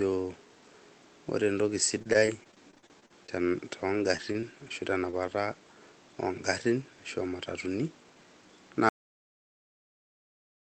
ore entoki sidai ten tongarrin ashu tenapata ongarrin ashu omatatuni naa